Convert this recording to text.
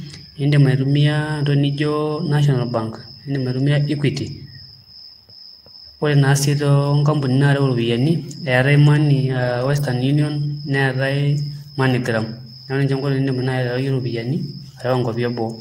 indim aitumia entoki nijo national bank indim aitumia equity ore si tonkampunini narew ropiyani eetae [cs[money Western Union neetae money gram neaku ninye nai nkoitoi nindim aterewie ropiyani arew nkwapi eboo.